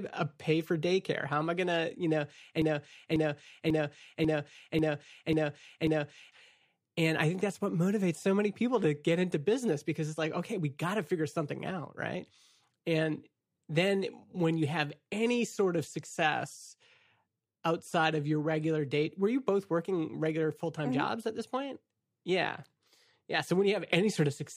to uh, pay for daycare? How am I going to, you know, and And I think that's what motivates so many people to get into business because it's like, okay, we got to figure something out, right? And then when you have any sort of success outside of your regular date, were you both working regular full time mm-hmm. jobs at this point? Yeah. Yeah. So when you have any sort of success,